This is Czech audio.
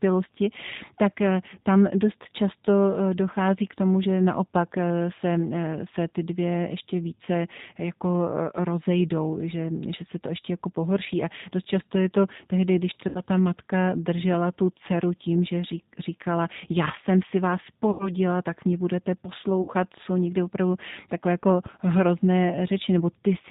dospělosti, tak eh, tam dost často eh, dochází k tomu, že naopak eh, se, se ty dvě ještě více jako rozejdou, že, že se to ještě jako pohorší a dost často je to tehdy, když třeba ta matka držela tu dceru tím, že říkala, já jsem si vás porodila, tak mě budete poslouchat, jsou někdy opravdu takové jako jako hrozné řeči, nebo ty jsi